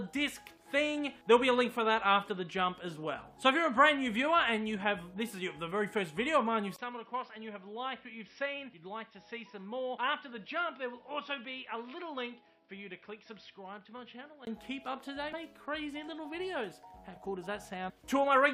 disc thing. There'll be a link for that after the jump as well. So if you're a brand new viewer and you have, this is the very first video of mine you've stumbled across and you have liked what you've seen, you'd like to see some more, after the jump there will also be a little link for you to click subscribe to my channel and keep up to date my crazy little videos. How cool does that sound? To all my regular